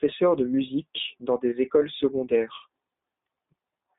professeur de musique dans des écoles secondaires.